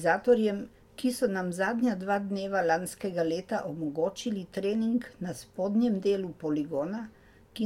organizatorjem, ki so nam zadnja dva dneva lanskega leta omogočili trening na spodnjem delu poligona, ki